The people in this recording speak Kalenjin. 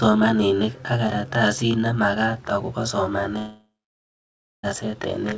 kipsomanik ak karatasit nemakat akopo somanet daraset eng'